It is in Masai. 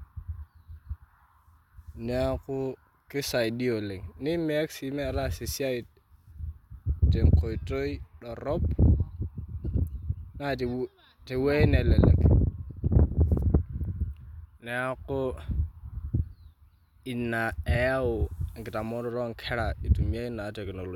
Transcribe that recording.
neaku keisaidia oleng, neimeek sii metaasa te nkoitoi dorop naa te weji nelelek, neaku ina eyau nkitamooroto oonkera eitumiaya ena teknolojia.